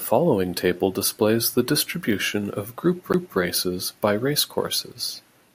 following table displays the distribution of Group Races by racecourses.